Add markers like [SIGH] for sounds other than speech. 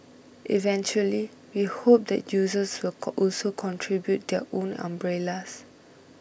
eventually we hope that users will [NOISE] also contribute their own umbrellas